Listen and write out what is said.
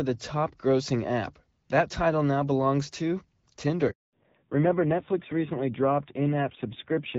the top grossing app. That title now belongs to Tinder. Remember, Netflix recently dropped in app subscriptions